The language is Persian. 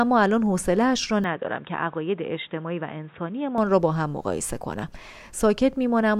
اما الان حوصلهاش را ندارم که عقاید اجتماعی و انسانیمان را با هم مقایسه کنم ساکت میمانم